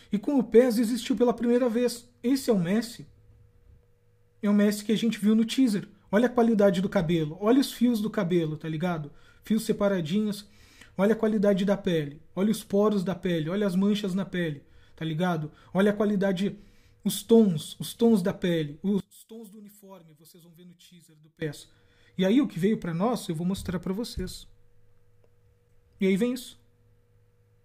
E com o PES existiu pela primeira vez. Esse é o Messi. É o Messi que a gente viu no teaser. Olha a qualidade do cabelo. Olha os fios do cabelo, tá ligado? Fios separadinhos. Olha a qualidade da pele. Olha os poros da pele. Olha as manchas na pele, tá ligado? Olha a qualidade os tons, os tons da pele, os tons do uniforme, vocês vão ver no teaser do PES. E aí o que veio para nós, eu vou mostrar para vocês. E aí vem isso.